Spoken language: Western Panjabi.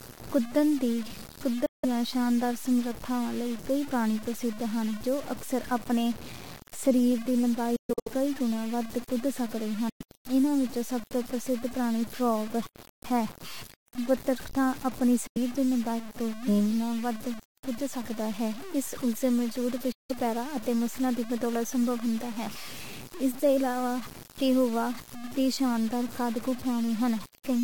کئی پرانی اپنی شاندار سمرتھا لئی پرسِدھ ہَن۔ جو اکثر اپنے شریر دی لمبائی توں کئی واری ودھ کُد سکدے ہَن۔ ایناں وچ جو سب توں پرسِدھ پرانی فروگ ہے۔ پسّو تاں اپنے شریر دی لمبائی توں وی ودھ کُد سکدا ہے۔ ایہ اُس دے مضبوط پچھلے پیراں تے مسلز دی وجہ نال سمبھَو ہُندا ہے۔ اس دے تحت بہت شاندار پرانی ہَن۔